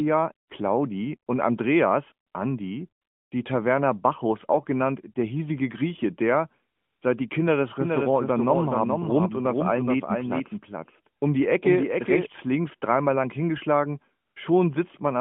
Claudi und Andreas, Andi, die Taverna Bacchus, auch genannt der hiesige Grieche, der, seit die Kinder das Restaurant übernommen haben, brummt und aus allen Nähten platzt. Um die Ecke, rechts, links, dreimal lang hingeschlagen, schon sitzt man